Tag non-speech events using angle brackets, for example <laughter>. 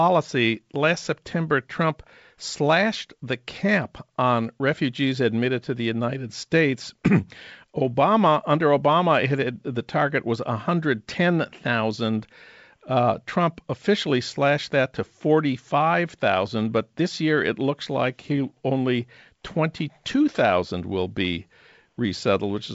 policy. Last September, Trump slashed the cap on refugees admitted to the United States. <clears throat> Obama, under Obama, had, the target was 110,000. Uh, Trump officially slashed that to 45,000, but this year it looks like he only 22,000 will be resettled, which